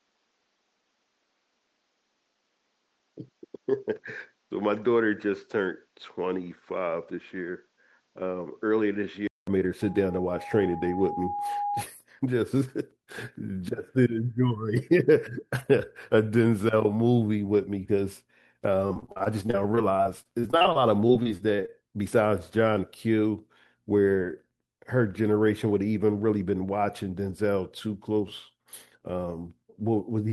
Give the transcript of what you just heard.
So my daughter just turned 25 this year. Um, earlier this year, I made her sit down and watch Training Day with me, just just to enjoy a Denzel movie with me because um, I just now realized there's not a lot of movies that besides John Q where her generation would have even really been watching Denzel too close. Um, what was he